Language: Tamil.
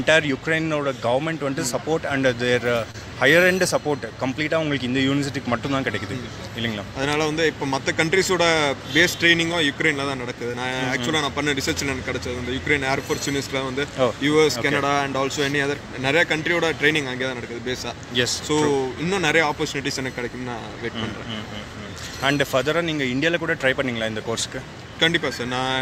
என்டையர் யுக்ரைனோட கவர்மெண்ட் வந்துட்டு support and their higher end support கம்ப்ளீட்டாக உங்களுக்கு இந்த யூனிவர்சிட்டிக்கு மட்டும்தான் கிடைக்குது இல்லைங்களா அதனால் வந்து இப்போ மற்ற கண்ட்ரிஸோட பேஸ் ட்ரைனிங்கும் யுக்ரைனில் தான் நடக்குது நான் ஆக்சுவலாக நான் பண்ண ரிசர்ச் எனக்கு கிடச்சது வந்து யுக்ரைன் ஏர்ஃபோர்ஸ் யூனிவர்ஸில் வந்து US Canada and also any other நிறைய கண்ட்ரியோட ட்ரைனிங் அங்கே தான் நடக்குது பேஸாக எஸ் ஸோ இன்னும் நிறைய ஆப்பர்ச்சுனிட்டிஸ் எனக்கு கிடைக்கும் நான் வெயிட் பண்ணுறேன் அண்ட் ஃபர்தராக நீங்கள் இந்தியாவில் கூட ட்ரை பண்ணிங்களா இந்த கோர்ஸுக்கு கண்டிப்பாக சார் நான்